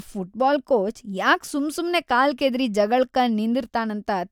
football coach ಯಾಕ್‌ ಸುಮ್ಸುಮ್ನೆ ಕಾಲ್ ಕೆದರಿ ಜಗಳ್ಕ ನಿಂದ್ರತಾನಂತ